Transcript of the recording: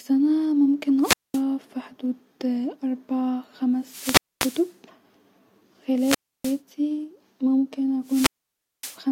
السنه ممكن أقرأ ف حدود-اربعه-خمس/ست -خلال حياتي ممكن